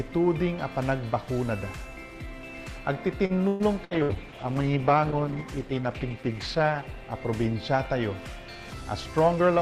itinaituding a panagbakuna da. Agtitinulong tayo ang mangibangon iti napigpigsa a probinsya tayo. A stronger La